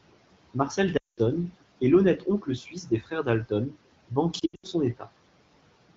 Marcel Dalton est l'honnête oncle suisse des frères Dalton, banquier de son état.